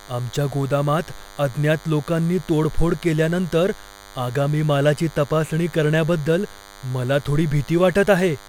आमच्या गोदामात अज्ञात लोकांनी तोडफोड केल्यानंतर आगामी मालाची तपासणी करण्याबद्दल मला थोडी भीती वाटत आहे.